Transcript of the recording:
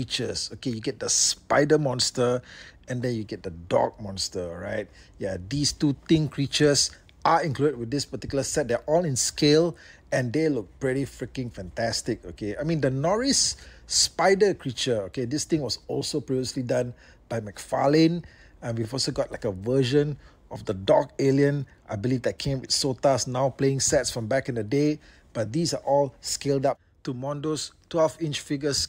creatures. Okay, you get the spider monster and then you get the dog monster, right? Yeah, these two thing creatures are included with this particular set. They're all in scale and they look pretty freaking fantastic, okay? I mean, the Norris spider creature, okay? This thing was also previously done by McFarlane. And we've also got like a version of the dog alien. I believe that came with Sota's now playing sets from back in the day. But these are all scaled up to Mondo's 12 inch figure